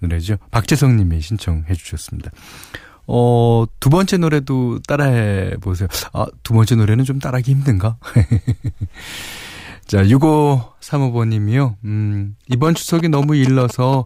노래죠. 박재성 님이 신청해 주셨습니다. 어, 두 번째 노래도 따라해 보세요. 아, 두 번째 노래는 좀 따라하기 힘든가? 자, 6535번님이요. 음, 이번 추석이 너무 일러서